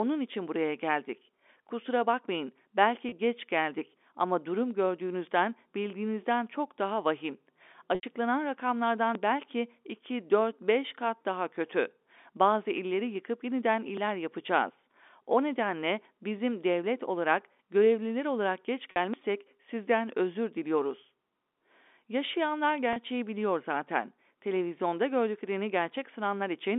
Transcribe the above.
Onun için buraya geldik. Kusura bakmayın belki geç geldik ama durum gördüğünüzden bildiğinizden çok daha vahim. Açıklanan rakamlardan belki 2, 4, 5 kat daha kötü.'' bazı illeri yıkıp yeniden iller yapacağız. O nedenle bizim devlet olarak, görevliler olarak geç gelmişsek sizden özür diliyoruz. Yaşayanlar gerçeği biliyor zaten. Televizyonda gördüklerini gerçek sananlar için,